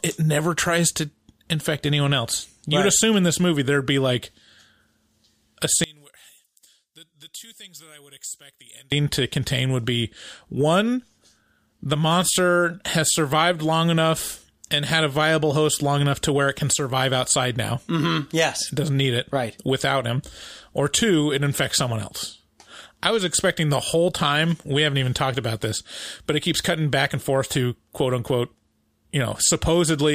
it never tries to infect anyone else. You'd right. assume in this movie there'd be like a scene where the the two things that I would expect the ending to contain would be one, the monster has survived long enough and had a viable host long enough to where it can survive outside now. Mm-hmm. Yes. It doesn't need it. Right. Without him. Or two, it infects someone else. I was expecting the whole time, we haven't even talked about this, but it keeps cutting back and forth to quote unquote, you know, supposedly